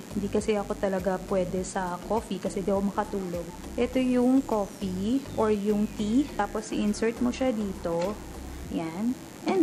Hindi kasi ako talaga pwede sa coffee kasi di ako makatulog. Ito yung coffee or yung empty. Tapos, i-insert mo siya dito. Yan. And